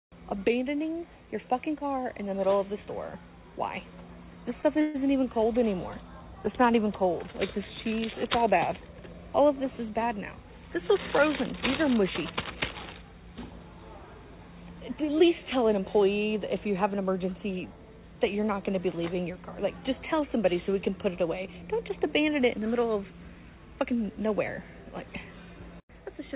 Abandoning your fucking car in the middle of the store. Why? This stuff isn't even cold anymore. It's not even cold. Like this cheese, it's all bad. All of this is bad now. This was frozen. These are mushy at least tell an employee that if you have an emergency that you're not going to be leaving your car. Like, just tell somebody so we can put it away. Don't just abandon it in the middle of fucking nowhere. Like, that's the shit